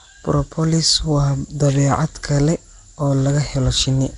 Propolis waa badeecad kale oo laga helo shinni